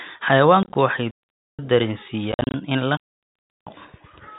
Xayawaanku waxay dareensiiyaan in la